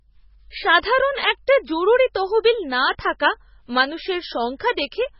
সাধারণ একটা জরুরি তহবিল না থাকা মানুষের সংখ্যা দেখে